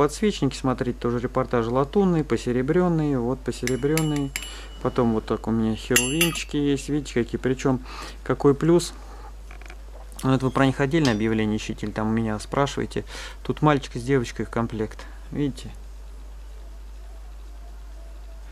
подсвечники, смотрите, тоже репортажи латунные, посеребренные, вот посеребренные. Потом вот так у меня херувимчики есть, видите, какие. Причем, какой плюс, ну, это вы про них отдельное объявление ищите, или там у меня спрашиваете. Тут мальчик с девочкой в комплект, видите.